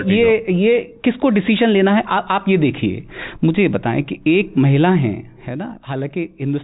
ये ये किसको डिसीजन लेना है आ, आप ये देखिए मुझे ये बताएं कि एक महिला हैं है ना हालांकि